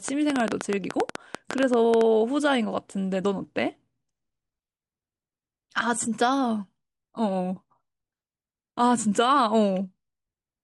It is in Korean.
취미생활도 즐기고 그래서 후자인 것 같은데 넌 어때? 아, 진짜? 어. 어. 아, 진짜? 어.